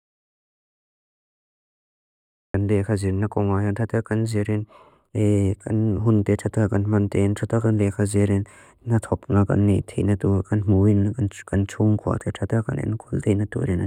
kan lexa zelen na kongaya, ta ta kan zelen kan hunde tra ta kan mantein, tra ta kan lexa zelen na thop na kan neitina du, kan muil, kan chungkua, tra ta kan enkul teina tura